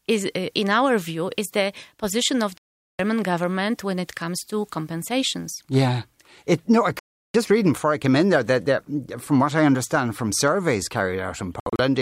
is, in our view, is the position of German government when it comes to compensations. Yeah. It no, because just reading before I came in there that, that, from what I understand from surveys carried out in Poland,